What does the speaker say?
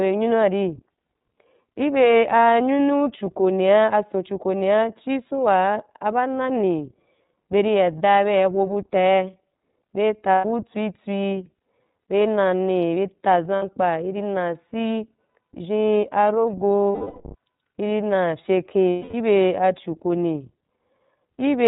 be pyunu wa ri ki ba a nyunu chukona ason chukonea chi ason ba wa ba nani be ri ya daa ba ri ya ya hobu tai be ri ta abu tswi tswi be ri nani i ta zamkpa i ri na abii shim a rogo i ri na fyeken ki be a dukone ki